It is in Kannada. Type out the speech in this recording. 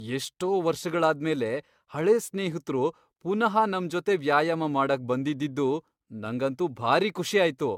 ಎಷ್ಟೋ ವರ್ಷಗಳಾದ್ಮೇಲೆ ಹಳೇ ಸ್ನೇಹಿತ್ರು ಪುನಃ ನಮ್ ಜೊತೆ ವ್ಯಾಯಾಮ ಮಾಡಕ್ ಬಂದಿದ್ದಿದ್ದು ನಂಗಂತೂ ಭಾರೀ ಖುಷಿ ಆಯ್ತು.